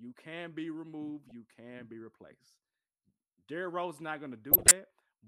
you can be removed, you can be replaced. Derrick Rose not going to do that.